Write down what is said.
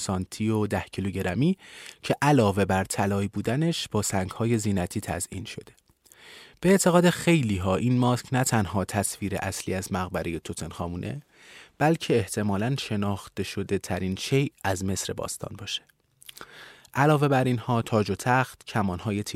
سانتی و 10 کیلوگرمی که علاوه بر طلایی بودنش با سنگهای زینتی تزئین شده به اعتقاد خیلی ها این ماسک نه تنها تصویر اصلی از مقبره توتنخامونه بلکه احتمالا شناخته شده ترین شی از مصر باستان باشه علاوه بر اینها تاج و تخت، کمانهای